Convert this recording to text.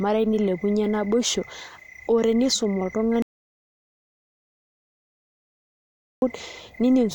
marei nilepunye naboisho oo tenisum oltungani kikungun nidiim